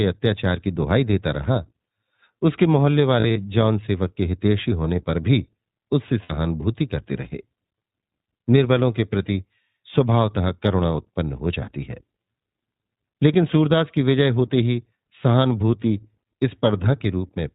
के अत्याचार की दुहाई देता रहा उसके मोहल्ले वाले जॉन सेवक के हितेशी होने पर भी उससे सहानुभूति करते रहे निर्बलों के प्रति स्वभावतः करुणा उत्पन्न हो जाती है लेकिन सूरदास की विजय होते ही सहानुभूति स्पर्धा के रूप में